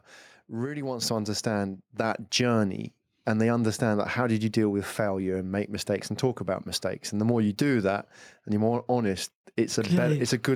really wants to understand that journey and they understand that how did you deal with failure and make mistakes and talk about mistakes and the more you do that and you're more honest it's a it's a good